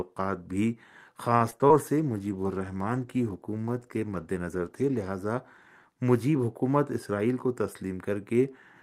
تعلقات بھی خاص طور سے مجیب الرحمان کی حکومت کے مد نظر تھے لہٰذا مجیب حکومت اسرائیل کو تسلیم کر کے